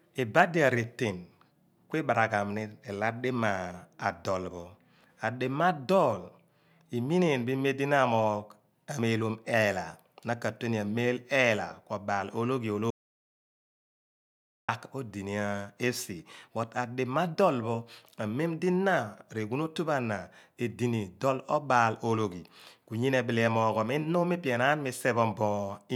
ibadi areeteen ni kui baraghiom orool a dima adool. Animadool imighoom di na amoogh ameelom eelah na katueni ameeloom eela kuobaal ologhiole bgaag odi ni esi but adima adool pho po amemdi na pe ghuun oyupho ana edini dool obaal ologhi ku nyina ebile emooghom inum mi pe pho enaan misephom bo